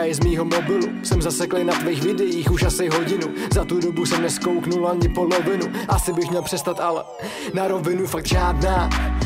z mýho mobilu Jsem zaseklej na tvých videích už asi hodinu Za tu dobu jsem neskouknul ani polovinu Asi bych měl přestat, ale na rovinu fakt žádná